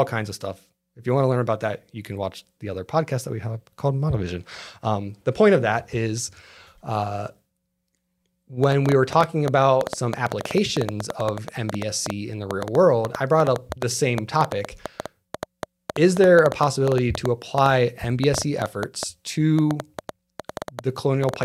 kinds of stuff. If you want to learn about that, you can watch the other podcast that we have called Model Vision. Um, the point of that is uh, when we were talking about some applications of MBSE in the real world, I brought up the same topic. Is there a possibility to apply MBSE efforts to the colonial